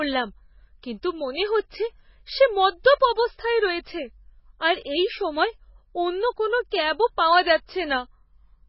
করলাম কিন্তু মনে হচ্ছে সে মদ্যপ অবস্থায় রয়েছে আর এই সময়ে অন্য কোনও ক্যাবও পাওয়া যাচ্ছে না।